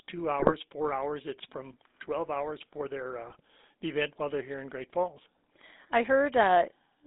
two hours, four hours, it's from 12 hours for their uh, the event while they're here in Great Falls. I heard uh,